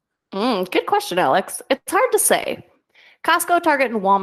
Mm, good question, Alex. It's hard to say. Costco, Target, and Walmart